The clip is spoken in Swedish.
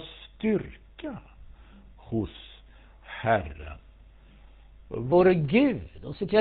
styrka hos Herren, vår Gud, och se till